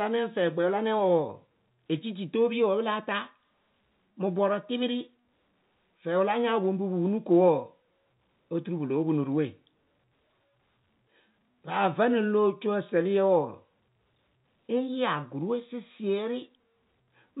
nɛŋ fɛɛkpɛ la nɛŋwǝ wɔɔ, ecicitoopiyǝ wǝ pɨ láa ta mɨ bɔɔrǝ tɩpɩrɩ. fɛɛwǝ wɨ la nya wɨ poŋ pɨ pɨ punu rɨ ko wɔɔ, oturu pɨ lóo punu rɨ we paa ǝvǝnɨnɨŋ lóo co ǝsǝlɨyǝ wɔɔ ŋ ya gurɨwe sɩsɩɛrɩ